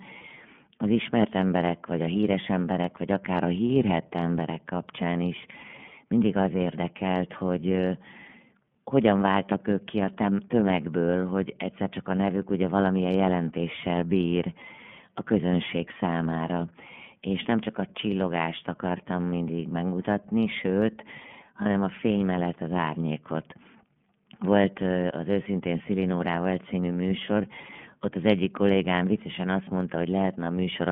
az ismert emberek, vagy a híres emberek, vagy akár a hírhett emberek kapcsán is mindig az érdekelt, hogy hogyan váltak ők ki a tömegből, hogy egyszer csak a nevük ugye valamilyen jelentéssel bír a közönség számára. És nem csak a csillogást akartam mindig megmutatni, sőt, hanem a fény mellett az árnyékot. Volt az őszintén Szilinórával című műsor, ott az egyik kollégám viccesen azt mondta, hogy lehetne a műsor